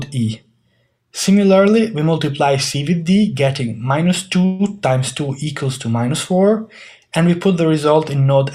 e. Similarly, we multiply c with d, getting minus 2 times 2 equals to minus 4, and we put the result in node